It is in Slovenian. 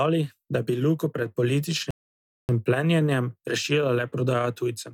da bi Luko pred političnim plenjenjem rešila le prodaja tujcem.